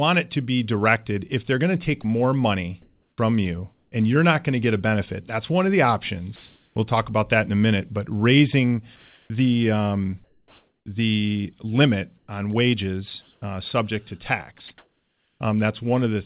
want it to be directed. If they're going to take more money from you and you're not going to get a benefit, that's one of the options. We'll talk about that in a minute. But raising the um, the limit on wages uh, subject to tax, um, that's one of the